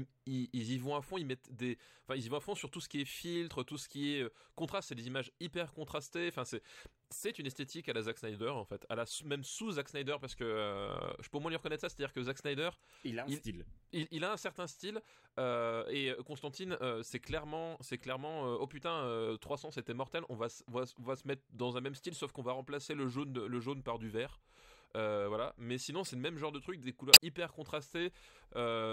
y vont à fond, ils mettent des. Enfin, ils y vont à fond sur tout ce qui est filtre, tout ce qui est euh, contraste, c'est des images hyper contrastées. Enfin, c'est c'est une esthétique à la Zack Snyder en fait, à la même sous Zack Snyder parce que euh, je peux au moins lui reconnaître ça, c'est-à-dire que Zack Snyder, il a un style, il, a un certain style euh, et Constantine, euh, c'est clairement, c'est clairement, oh putain, 300 c'était mortel, on va, va, va, se mettre dans un même style sauf qu'on va remplacer le jaune, le jaune par du vert, voilà. Mais sinon c'est le même genre de truc, des couleurs hyper contrastées,